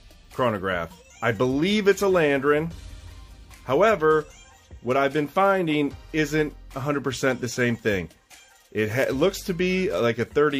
chronograph. I believe it's a Landeron. However, what I've been finding isn't 100% the same thing. It looks to be uh, like a 39,